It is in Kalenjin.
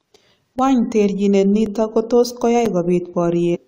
Wany terchinet niton kotoskoyai kobit boryet?